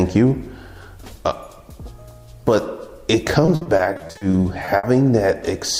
you. Uh, but it comes back to having that